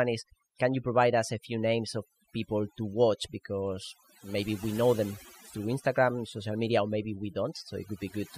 one is, can you provide us a few names of people to watch because maybe we know them through Instagram, social media, or maybe we don't. So it would be good